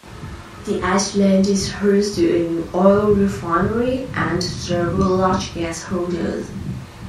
The island is host to an oil refinery and several large gas holders.